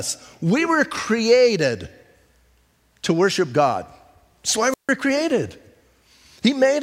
We were created to worship God. That's why were created. He made